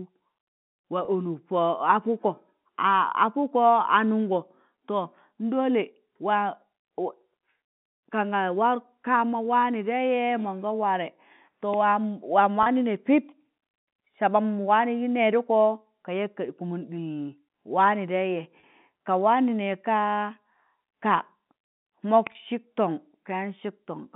wa ọnụk pọọ a pụkọ a pụkọ a nụngọ to n dole wa wa kanga warụk ka ma waanị daịjẹ mọnga warẹ to waam waanị nẹ pịb sabam waanị nẹdụkọ ka yagka kụmụn ɗịl waanị daịjẹ ka waanị nẹẹka ka, mọk sịk tọn ka yaan sịk tọn, ka